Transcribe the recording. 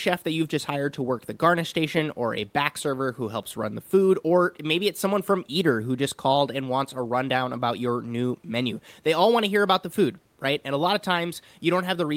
chef that you've just hired to work the garnish station or a back server who helps run the food, or maybe it's someone from Eater who just called and wants a rundown about your new menu. They all want to hear about the food right? And a lot of times you don't have the